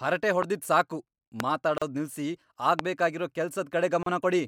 ಹರಟೆ ಹೊಡ್ದಿದ್ ಸಾಕು! ಮಾತಾಡೋದ್ ನಿಲ್ಸಿ ಆಗ್ಬೇಕಾಗಿರೋ ಕೆಲ್ಸದ್ ಕಡೆ ಗಮನ ಕೊಡಿ!